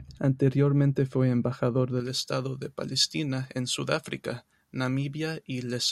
Anteriormente fue embajador del Estado de Palestina en Sudáfrica, Namibia y